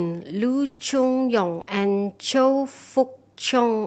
Oon Loo Choon Yong and Choe Fook Cheong